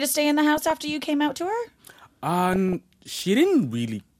to stay in the house after you came out to her? Um, she didn't really